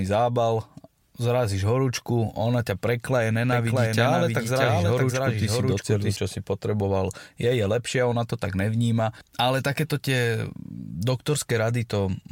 zábal zrazíš horúčku, ona ťa prekleje, nenávidí ťa, ale tak zrazíš horúčku, ty si docelil, čo si potreboval, je je lepšie, ona to tak nevníma. Ale takéto tie doktorské rady to